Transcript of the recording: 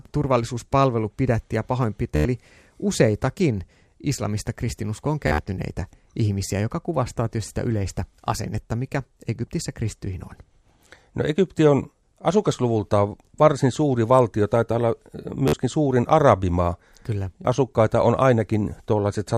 turvallisuuspalvelu pidätti ja pahoinpiteli useitakin islamista kristinuskoon käätyneitä ihmisiä, joka kuvastaa tietysti sitä yleistä asennetta, mikä Egyptissä kristyihin on. No Egypti on asukasluvultaan varsin suuri valtio, taitaa olla myöskin suurin arabimaa. Kyllä. Asukkaita on ainakin tuollaiset